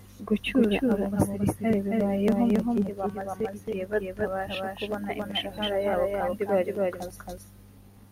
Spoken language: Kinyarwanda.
Gucyura abo basirikare bibayeho mu gihe bamaze igihe batabasha kubona imishahara yabo kandi bari mu kazi